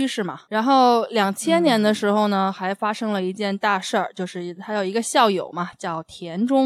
势嘛。然后两千年的时候呢，还发生了一件大事儿，就是他有一个校友嘛，叫田中